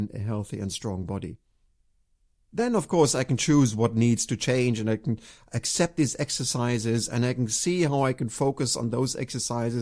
a healthy and strong body. Then, of course, I can choose what needs to change and I can accept these exercises and I can see how I can focus on those exercises